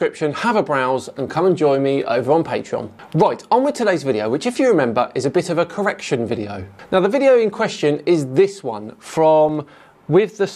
description, have a browse, and come and join me over on Patreon. Right, on with today's video, which if you remember is a bit of a correction video. Now the video in question is this one from with the